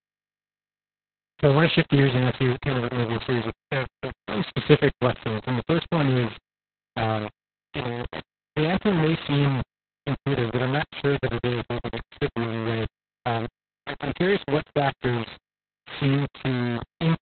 So I want to shift gears and ask you kind of maybe a series of, of, of fairly specific questions. And the first one is, um, you know, it, the answer may seem intuitive, but I'm not sure that it is or that it should be anyway. Um, I'm curious what factors seem to